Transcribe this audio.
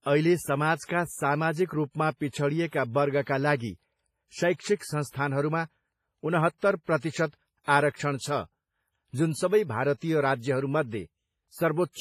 अहिले समाजका सामाजिक रूपमा पिछडिएका वर्गका लागि शैक्षिक संस्थानहरूमा उनहत्तर प्रतिशत आरक्षण छ, जुन सबै भारतीय राज्यहरूमध्ये सर्वोच्च